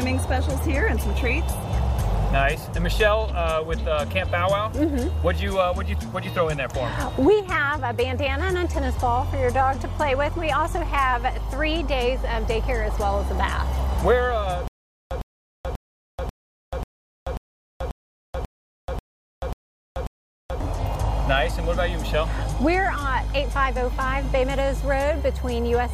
grooming specials here and some treats. Nice. And Michelle uh, with uh, Camp Bow Wow, mm -hmm. what'd, you, uh, what'd, you, what'd you throw in there for them? We have a bandana and a tennis ball for your dog to play with. We also have three days of daycare as well as a bath. Where uh, Nice. And what about you, Michelle? We're on 8505 Bay Meadows Road between US